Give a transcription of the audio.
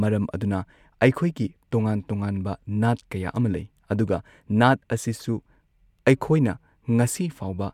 ꯃꯔꯝ ꯑꯗꯨꯅ ꯑꯩꯈꯣꯏꯒꯤ ꯇꯣꯉꯥꯟ ꯇꯣꯉꯥꯟꯕ ꯅꯥꯠ ꯀꯌꯥ ꯑꯃ ꯂꯩ ꯑꯗꯨꯒ ꯅꯥꯠ ꯑꯁꯤꯁꯨ ꯑꯩꯈꯣꯏꯅ ꯉꯁꯤ ꯐꯥꯎꯕ